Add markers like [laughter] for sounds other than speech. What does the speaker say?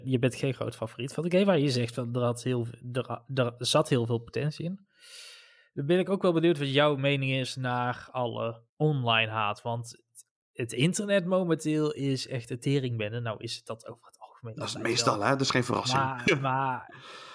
je bent geen groot favoriet van de game. Waar je zegt, van, er, had heel, er, er zat heel veel potentie in. Dan ben ik ook wel benieuwd wat jouw mening is naar alle online haat. Want het internet momenteel is echt de teringbende. Nou is het dat over dat is meestal, hè? Dat is geen verrassing. [laughs] Maar,